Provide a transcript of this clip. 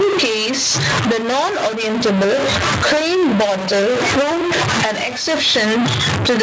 case, the non-orientable Klein bottle, proved an exception to the